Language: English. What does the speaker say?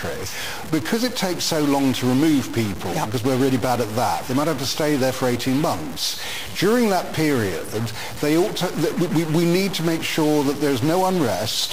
Because it takes so long to remove people, yep. because we're really bad at that, they might have to stay there for 18 months. During that period, they ought to, we, we need to make sure that there's no unrest,